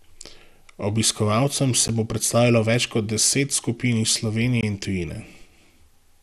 Obiskovalcem se bo predstavilo več kot deset skupin iz Slovenije in tujine.